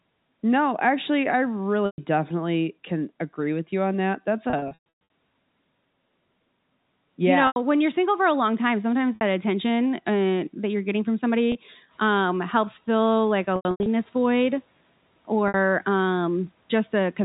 No, actually I really definitely can agree with you on that. That's a yeah. You know, when you're single for a long time, sometimes that attention uh, that you're getting from somebody um, helps fill like a loneliness void or um, just a